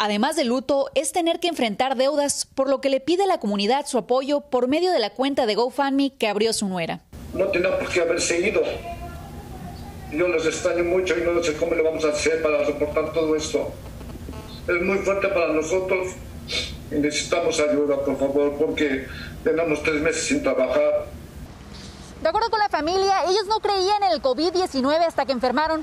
además de luto, es tener que enfrentar deudas, por lo que le pide a la comunidad su apoyo por medio de la cuenta de GoFundMe que abrió su nuera. No tenía por qué haberse ido. Yo los extraño mucho y no sé cómo le vamos a hacer para soportar todo esto es muy fuerte para nosotros y necesitamos ayuda, por favor, porque tenemos tres meses sin trabajar. De acuerdo con la familia, ellos no creían en el COVID-19 hasta que enfermaron,